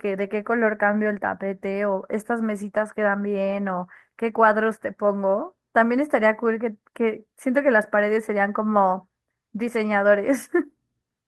que, de qué color cambio el tapete, o estas mesitas quedan bien, o qué cuadros te pongo. También estaría cool que, que siento que las paredes serían como diseñadores.